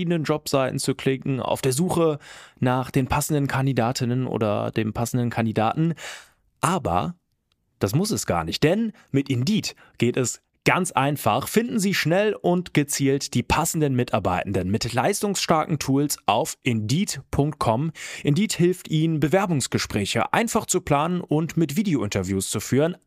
Jobseiten zu klicken, auf der Suche nach den passenden Kandidatinnen oder dem passenden Kandidaten. Aber das muss es gar nicht, denn mit Indeed geht es ganz einfach. Finden Sie schnell und gezielt die passenden Mitarbeitenden mit leistungsstarken Tools auf Indeed.com. Indeed hilft Ihnen, Bewerbungsgespräche einfach zu planen und mit Videointerviews zu führen.